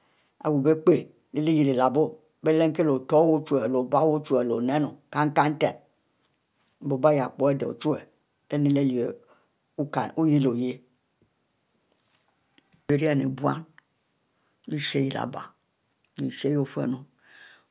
wubie pie lyieh Ilehbu, belem kie leh otttwe wu ochuwue, leh obiu wu ochuwue, kenieh-kenieh nten, nbiubu ari pie ochuwel leh leneh kiel wuelylo ohieh nue abie lriehnu boum, leh-lshieh lyeh lebie. lshieh fumu